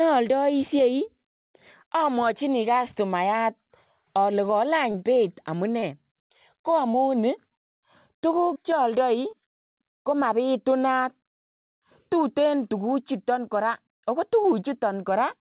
oldoishei omwochini kastomayat olee kolany beit amune, ko amun tukuk chooldoi ko mabitunat tuten tukuchuton kora ak ko tukuchuton kora